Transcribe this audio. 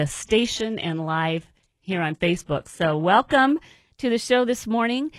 station and live here on Facebook. So welcome to the show this morning.